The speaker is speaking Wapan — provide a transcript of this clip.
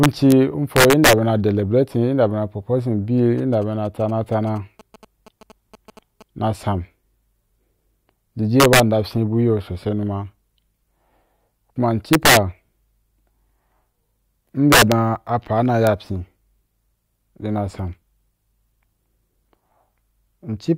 mci mfo yin da be na deliberating yinda be na proposing bills yin da be na tsana tsana na sam, jiji ye ba nda fyin bu iyo sosai nu ma. Ku ma mci pa, mbya dan apa na ya pyi ri na sam. Mci